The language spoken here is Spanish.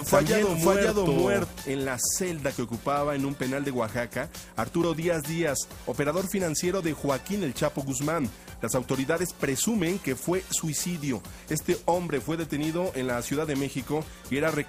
También fue hallado muerto en la celda que ocupaba en un penal de Oaxaca Arturo Díaz Díaz, operador financiero de Joaquín El Chapo Guzmán. Las autoridades presumen que fue suicidio. Este hombre fue detenido en la Ciudad de México y era